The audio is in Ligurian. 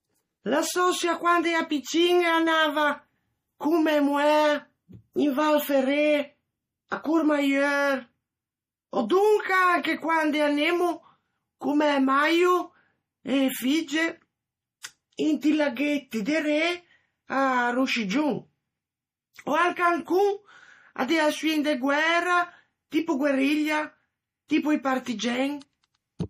L'assòçio à quande ea piccin e anava con mæ moæ in Val Ferret à Courmayeur, ò donca anche quande anemmo con mæ maio e e figge inti laghetti derê à Rosciggion, ò anche ancon à de açioin de guæra, tipo guerrilla, tipo i partigen.